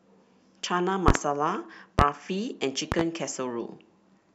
Chana Masala Barfi and Chicken Casserole